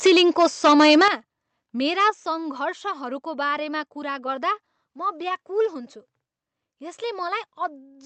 काउन्सिलिङको समयमा मेरा सङ्घर्षहरूको बारेमा कुरा गर्दा म व्याकुल हुन्छु। यसले मलाई अझ